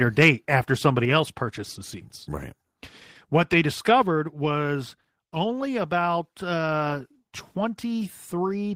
date after somebody else purchased the seats. Right. What they discovered was only about uh, 23,